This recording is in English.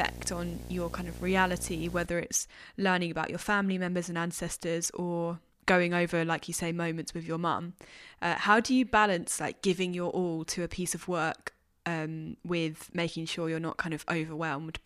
effect on your kind of reality, whether it's learning about your family members and ancestors or going over, like you say, moments with your mum. Uh, how do you balance like giving your all to a piece of work um, with making sure you're not kind of overwhelmed